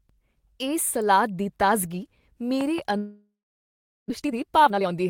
ਇਸ ਸਲਾਦ ਦੀ ਤਾਜ਼ਗੀ ਮੇਰੇ ਸੰਤੁਸ਼ਟੀ ਦੀ ਭਾਵਨਾ ਲਿਆਉਂਦੀ